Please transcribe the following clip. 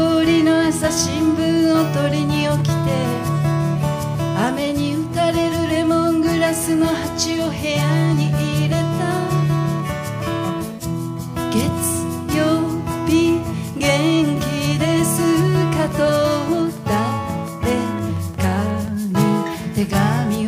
通りの朝潮